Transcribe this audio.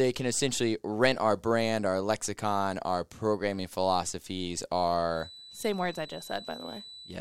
they can essentially rent our brand, our lexicon, our programming philosophies, our same words I just said, by the way. Yeah,